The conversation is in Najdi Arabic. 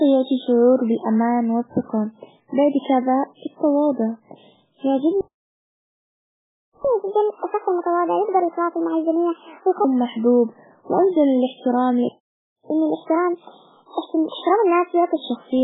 يعطي شعور بالامان والثقة. بعد كذا التواضع. يعجبني جدا الشخص المتواضع يجدر يتواصل مع الجميع ويكون محبوب. وايضا الاحترام لان الاحترام احترام الناس يعكس شخصية